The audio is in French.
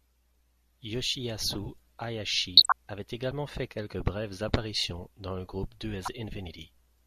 Yoshiyasu Hayashi avait également fait quelques brèves apparitions dans le groupe Do As Infinity.